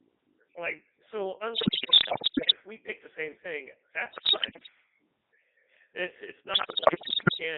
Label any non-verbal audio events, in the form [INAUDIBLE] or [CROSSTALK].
like, so unlike a draft, if we pick the same thing, that's fine. [LAUGHS] it's it's not like you can't